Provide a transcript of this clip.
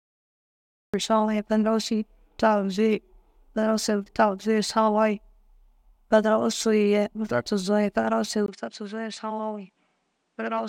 saã foo ye kadara wussu ye murta aguzuu ye kadara wussu ye murta aguzuu ye sa foo ye kadara wussu murta tuzoo ye kadara wussu ye murta tuzoo ye saã foo kadara